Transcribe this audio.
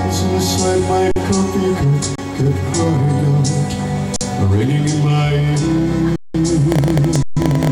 inside my coffee cup kept crying out, ringing in my